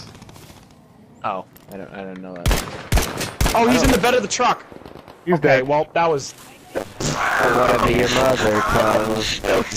Oh, I don't, I don't know that. Oh, he's in the bed of the truck. He's okay, dead. Well, that was. I wanna be your mother, Tom. that was